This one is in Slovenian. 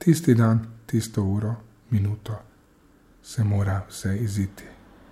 Tisti dan, tisto uro, minuto se mora vse iziti.